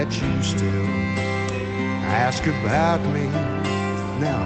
you still ask about me now